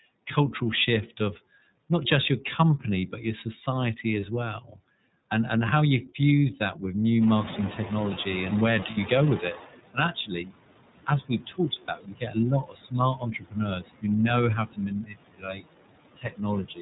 cultural shift of not just your company but your society as well, and and how you fuse that with new marketing technology and where do you go with it? And actually, as we've talked about, you get a lot of smart entrepreneurs who know how to manipulate technology,